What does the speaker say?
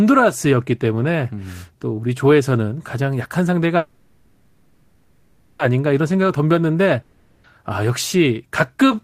온두라스였기 때문에 음. 또 우리 조에서는 가장 약한 상대가 아닌가 이런 생각을 덤볐는데 아 역시 각급